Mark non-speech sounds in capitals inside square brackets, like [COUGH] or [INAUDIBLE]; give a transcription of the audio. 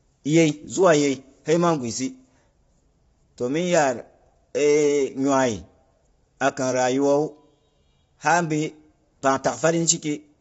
yei zuwa yei hei mang gwisi, toh min yaar [HESITATION] nyai a khin rayuwa wu han bi pay tak farin ciki